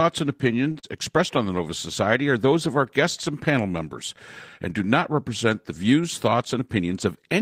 thoughts, and opinions expressed on the Nova Society are those of our guests and panel members and do not represent the views, thoughts, and opinions of any